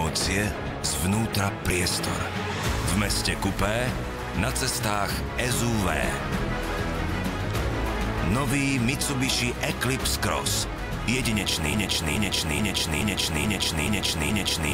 emócie, zvnútra priestor. V meste kupé, na cestách SUV. Nový Mitsubishi Eclipse Cross. Jedinečný